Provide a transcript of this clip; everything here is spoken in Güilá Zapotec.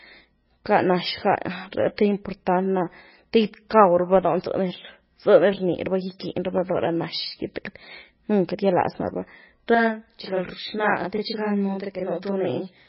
gáh nax, gáh rëh te ni important nany te gaw raba dóhny, zy ni rný rabá gickiny rabá dóh ra nax, te queity nunc gýald laznu lá rabá, rá txi gal-rywtxnáh te txi gán un de que núh tu ní